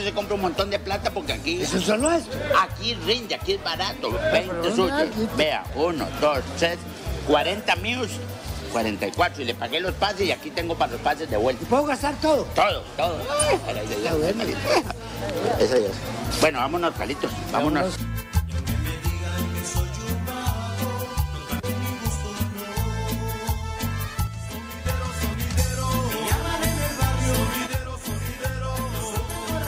se compra un montón de plata porque aquí. Eso solo esto. Aquí rinde, aquí es barato. 20 suyos. Vea, uno, dos, tres, 40 míos 44 y le pagué los pases y aquí tengo para los pases de vuelta. puedo gastar todo? Todo, todo. bueno, vámonos, Calitos, vámonos.